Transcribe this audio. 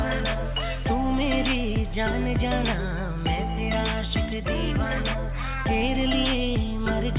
दीवाना तेरे लिए मर